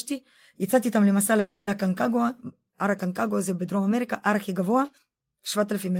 פגשתי, יצאתי איתם למסע לאקנקגואה, הר הקנקגואה זה בדרום אמריקה, הר הכי גבוה, 7,000